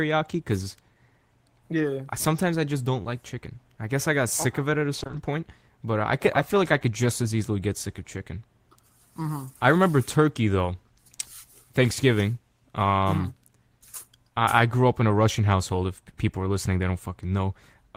teriyaki?" Because yeah, sometimes I just don't like chicken. I guess I got sick okay. of it at a certain point, but I could. I feel like I could just as easily get sick of chicken. Mm-hmm. I remember turkey though. Thanksgiving. Um, mm. I, I, grew up in a Russian household. If people are listening, they don't fucking know.